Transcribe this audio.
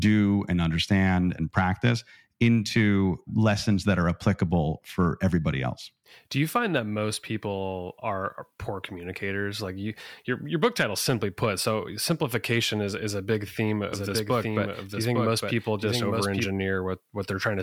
do and understand and practice into lessons that are applicable for everybody else. Do you find that most people are, are poor communicators? Like you, your your book title, simply put. So simplification is is a big theme of this book. But do you think most people just over engineer what what they're trying to